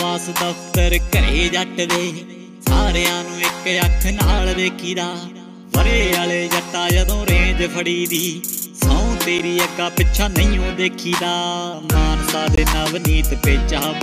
ਦਫ਼ਤਰ ਘਰੇ ਜੱਟ ਦੇ ਸਾਰਿਆਂ ਨੂੰ ਇੱਕ ਅੱਖ ਨਾਲ ਵੇਖੀਦਾ ਵਰੇ ਵਾਲੇ ਜੱਟਾ ਜਦੋਂ ਰੇਂਜ ਫੜੀਦੀ ਸੌ ਤੇਰੀ ਅੱਗਾ ਪਿੱਛਾ ਨਹੀਂ ਉਹ ਦੇਖੀਦਾ ਮਾਨਸਾ ਦੇ ਨਵਨੀਤ ਪੇਚਾ